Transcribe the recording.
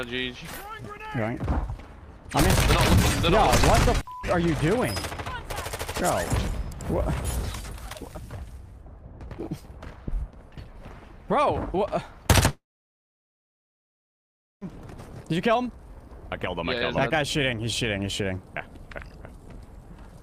Jeez. Right. I mean, they're not, they're Yo, not. what the f are you doing? Bro, what? what? Bro, what? Did you kill him? I killed him, yeah, I killed him. That guy's shooting, he's shooting, he's shooting. Yeah.